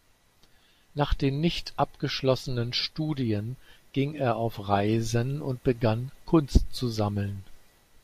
Nach den nicht abgeschlossenen Studien ging er auf Reisen und begann Kunst zu sammeln.